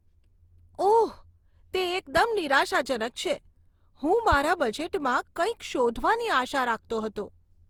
ઓહ, તે એકદમ નિરાશાજનક છે. હું મારા બજેટમાં કંઈક શોધવાની આશા રાખતો હતો.